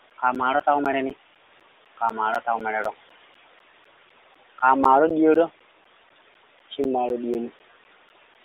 ƙaa maaro tau mere ni ƙaa maar tau merero, ƙaa maaro diyaro shin maaro diyani